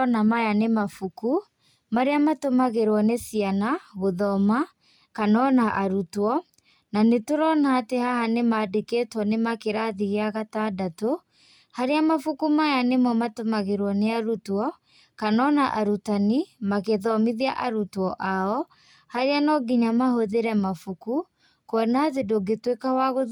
maya nĩ mabuku marĩa matũmagĩrwo nĩ ciana gũthoma, kana ona arutwo na nĩtũrona atĩ haha nĩ mandĩkitwo nĩ ma kĩrathi gĩa gatandatũ, harĩa mabuku maya nĩ mo matũmagĩrwo nĩ arũtwo kana o na arutani magĩthomithia arutwo ao, harĩa no ngĩnya mahũthĩre mabuku kuona atĩ ndũngĩtuĩka wa